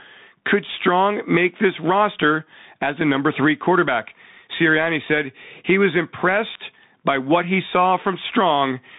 Could Strong make this roster as the number three quarterback? Sirianni said he was impressed by what he saw from Strong